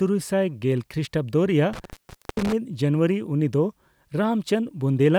ᱜᱮᱞᱛᱩᱨᱩᱭᱥᱟᱭ ᱜᱮᱞ ᱠᱷᱨᱤᱥᱴᱟᱵᱫᱚ ᱨᱮᱭᱟᱜ ᱜᱮᱞᱢᱤᱫ ᱡᱟᱱᱩᱣᱟᱨᱤ ᱩᱱᱤᱫᱚ ᱨᱟᱢᱪᱟᱫ ᱵᱩᱱᱫᱮᱞᱟ